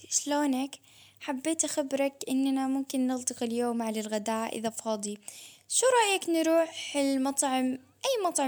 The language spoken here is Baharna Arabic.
شلونك؟ حبيت أخبرك إننا ممكن نلتقي اليوم على الغداء إذا فاضي، شو رأيك نروح المطعم؟ أي مطعم